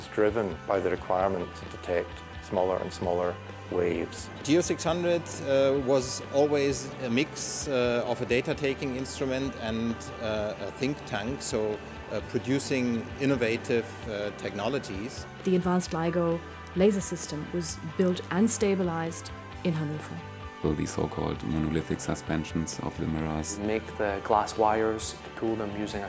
is driven by the requirement to detect smaller and smaller waves. Geo 600 uh, was always a mix uh, of a data taking instrument and uh, a think tank, so uh, producing innovative uh, technologies. The advanced LIGO laser system was built and stabilized in Hannover. Well, the so-called monolithic suspensions of the mirrors. Make the glass wires, pull them using a